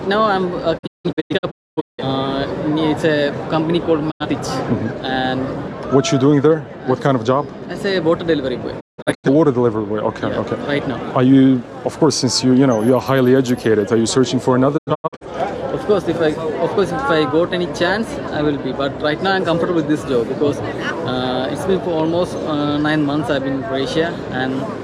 now, I'm working in Velika Uh, it's a company called Matic. Mm -hmm. And what you doing there? What kind of job? I a water delivery boy. Right okay, now. water delivery boy. Okay, yeah, okay. Right now. Are you, of course, since you you know you are highly educated, are you searching for another job? Of course, if I of course if I got any chance, I will be. But right now, I'm comfortable with this job because uh, it's been for almost uh, nine months I've been in Croatia, and